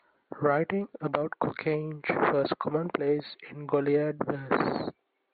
Writing about Cockaigne was a commonplace of Goliard verse.